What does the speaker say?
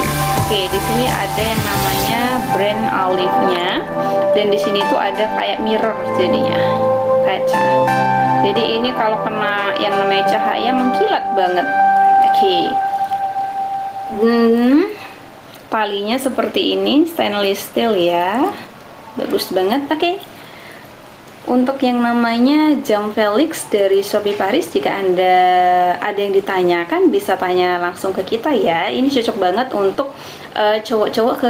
ada yang namanya brand olive dan di sini tuh ada kayak mirror jadinya kaca jadi ini kalau kena yang namanya cahaya mengkilat banget oke okay. hmm, talinya seperti ini stainless steel ya bagus banget oke okay untuk yang namanya jam Felix dari Shopee Paris jika Anda ada yang ditanyakan bisa tanya langsung ke kita ya ini cocok banget untuk eh, cowok-cowok uh,